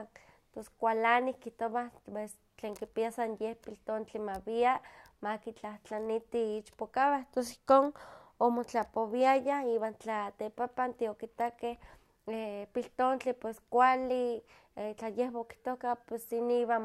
tos kualanih kihtowah tlen kipia san yen piltontli mawia makitlahtlaniti ichpokawah, tos ihkon omotlapowiayah, iwan tla tepapantih okitakeh piltontli pues kuali tla yehwan okihtohkeh tos nin inwan